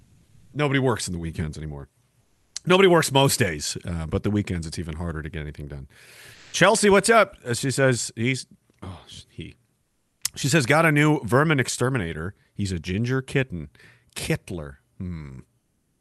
nobody works in the weekends anymore. Nobody works most days, uh, but the weekends it's even harder to get anything done. Chelsea, what's up? Uh, she says he's oh, he. She says, got a new vermin exterminator. He's a ginger kitten. Kittler. Hmm.